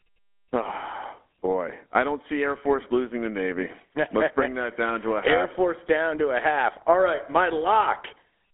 Oh, boy, I don't see Air Force losing the Navy. Let's bring that down to a half. Air Force down to a half. All right, my lock.